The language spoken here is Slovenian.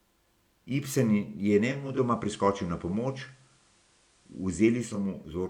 Ibsen je nemudoma priskočil na pomoč, vzeli so mu vzorce